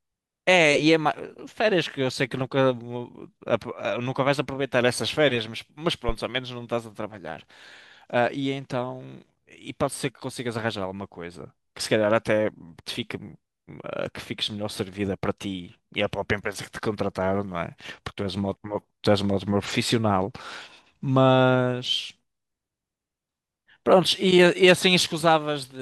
É, e é ma- férias que eu sei que nunca, mo- apro- ah, nunca vais aproveitar essas férias, mas, mas pronto, ao menos não estás a trabalhar. Ah, e então, e pode ser que consigas arranjar alguma coisa, que se calhar até te fique, ah, que fiques melhor servida para ti e a própria empresa que te contrataram, não é? Porque tu és uma ótima, tu és uma ótima profissional, mas. Prontos, e, e assim escusavas de